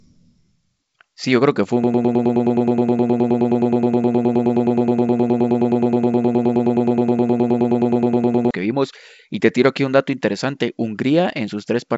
Sí, yo creo que fue un que vimos. Y te tiro aquí un dato interesante, Hungría en sus tres